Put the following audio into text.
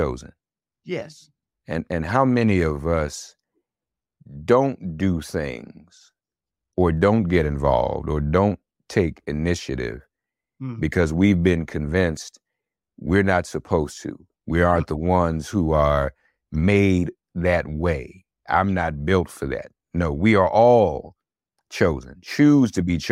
chosen. Yes. And and how many of us don't do things or don't get involved or don't take initiative mm. because we've been convinced we're not supposed to. We aren't the ones who are made that way. I'm not built for that. No, we are all chosen. Choose to be